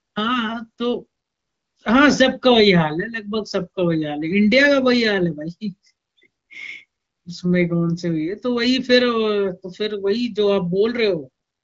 हाँ तो हाँ सबका वही हाल है लगभग सबका वही हाल है इंडिया का वही हाल है भाई उसमें कौन से हुई है तो वही फिर अ, तो फिर वही जो आप बोल रहे हो